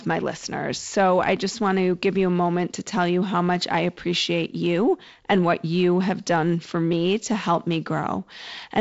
my listeners. So I just want to give you a moment to tell you how much I appreciate you and what you have done for me to help me grow. And